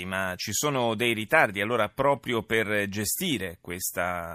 ma ci sono dei ritardi. Allora, proprio per gestire questa